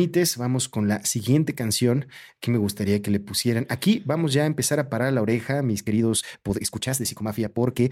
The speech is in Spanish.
permites, vamos con la siguiente canción que me gustaría que le pusieran. Aquí vamos ya a empezar a parar la oreja, mis queridos escuchas de Psicomafia, porque